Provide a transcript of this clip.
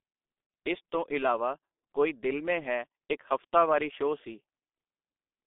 ਇਸ ਤੋਂ ਇਲਾਵਾ ਕੋਈ ਦਿਲ ਮੇਂ ਹੈ ਇੱਕ ਹਫਤਾਵਾਰੀ ਸ਼ੋਅ ਸੀ।